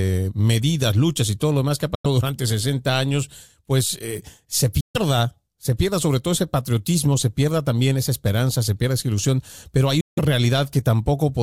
eh, medidas, luchas y todo lo demás que ha pasado durante 60 años, pues eh, se pierda se pierda sobre todo ese patriotismo, se pierda también esa esperanza, se pierda esa ilusión, pero hay realidad que tampoco